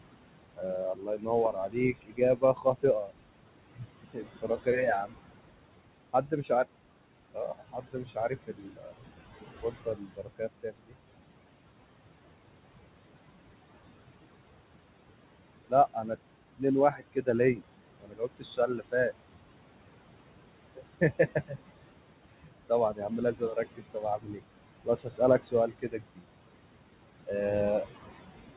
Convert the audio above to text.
آه الله ينور عليك إجابة خاطئة الدرقية يا عم حد مش عارف اه حد مش عارف ال- الغدة الدرقية بتعمل ايه لا انا اتنين واحد كده ليا وانا جاوبت السؤال اللي فات طبعا يا عم لازم اركز طب اعمل ايه خلاص هسألك سؤال كده جديد آه